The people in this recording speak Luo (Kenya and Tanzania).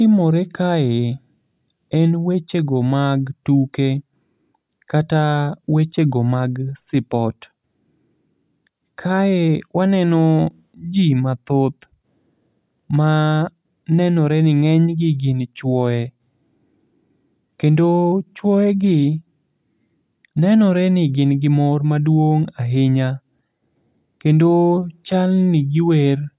kae en wechego mag tuke, kata wechego mag sport Kae waneno ji mathoth ma nenore ni ng'enygi gin chuoye, kendo chuoyegi nenore ni gin gi mor maduong' ahinya, kendo chalni giwer